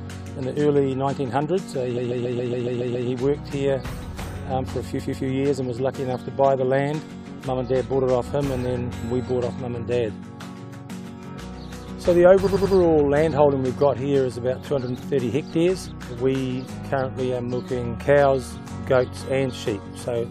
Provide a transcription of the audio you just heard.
in the early 1900s. Uh, he worked here um, for a few years and was lucky enough to buy the land. Mum and Dad bought it off him and then we bought off Mum and Dad. So the overall landholding we've got here is about 230 hectares. We currently are milking cows, goats and sheep. So it's